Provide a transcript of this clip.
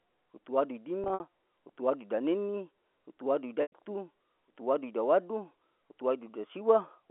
hutuwaduidima, hutuwadudaneni, hutuwadudaitu, hutuwadudawadu, hutuwadudasiwa,